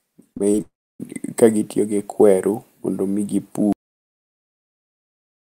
miluongo ni ka gitiyo gi kweru mondo mi gipur